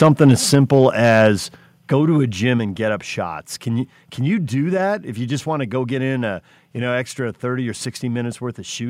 something as simple as go to a gym and get up shots? Can you can you do that if you just want to go get in a you know extra thirty or sixty minutes worth of shooting?